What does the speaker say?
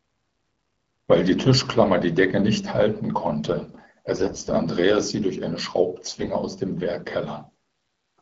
Weil die Tischklammer die Decke nicht halten konnte, ersetzte Andreas sie durch eine Schraubzwinge aus dem Werkkeller.